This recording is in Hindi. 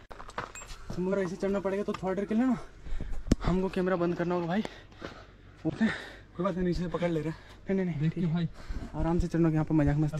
तुम लोग रहे हो ऐसे चढ़ना पड़ेगा तो थोड़ा डर के लिए ना हमको कैमरा बंद करना होगा भाई चढ़ते हैं कोई बात नहीं नीचे पकड़ ले रहे नहीं नहीं देखिए भाई आराम से चढ़ना यहाँ पर मजाक मस्ती